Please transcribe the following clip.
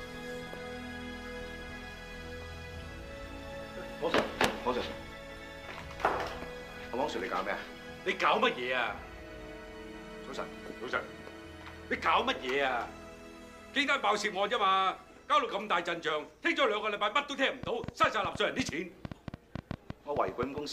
阿汪 Sir，你搞咩啊？你搞乜嘢啊？早晨，早晨，你搞乜嘢啊？几单爆窃案啫嘛，搞到咁大阵仗，听咗两个礼拜乜都听唔到，嘥晒纳税人啲钱。我维管公司